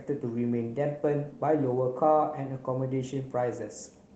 to remain dampened by lower car and accommodation prices